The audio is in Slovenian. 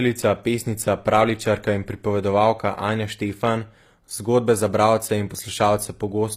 pesnica, pravljičarka in pripovedovalka Anja Štefan zgodbe za bralce in poslušalce pogosto